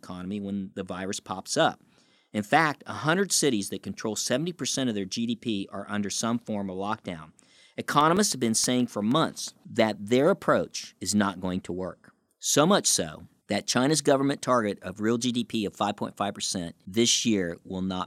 economy when the virus pops up. In fact, 100 cities that control 70% of their GDP are under some form of lockdown, Economists have been saying for months that their approach is not going to work. So much so that China's government target of real GDP of 5.5% this year will not